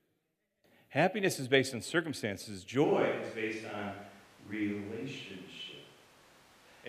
Happiness is based on circumstances, joy is based on relationship. And